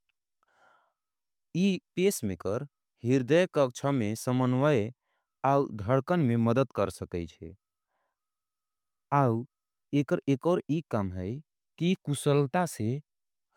ये प्येस्मेकर हिर्दय का अक्षा में समन्वाए आउ धड़कन में मदद कर सकेजे। आउ एक एक और एक काम है कि ये कुसलता से